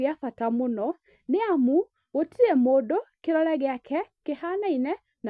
gĩa bata mũno, nĩ amu gũtirĩ mũndũ kĩrore gĩake kĩhanaine na